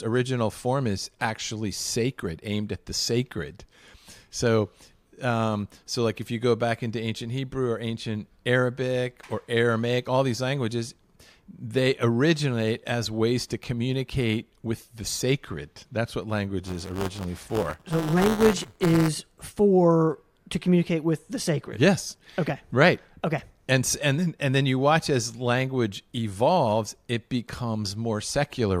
original form is actually sacred, aimed at the sacred. So, um, so like if you go back into ancient Hebrew or ancient Arabic or Aramaic, all these languages, they originate as ways to communicate with the sacred. That's what language is originally for. So language is for to communicate with the sacred. Yes. Okay. Right. Okay and and then and then you watch as language evolves, it becomes more